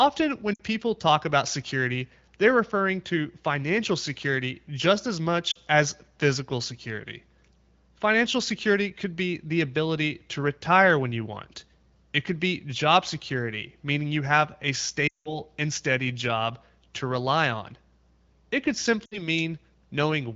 Often, when people talk about security, they're referring to financial security just as much as physical security. Financial security could be the ability to retire when you want. It could be job security, meaning you have a stable and steady job to rely on. It could simply mean knowing